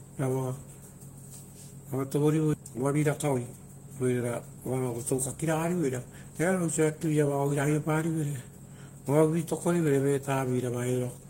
ravoi oira tovorivoi ra voavi rakaoi ra voava votou kakiraga rivoi ra kearo oisi eakeva ra uavivu tokorivu vetavi ra oira aioparivere